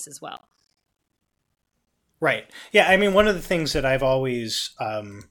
as well right yeah i mean one of the things that i've always um,